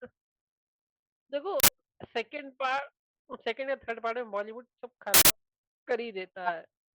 देखो second part second या third part में बॉलीवुड सब खराब कर ही देता है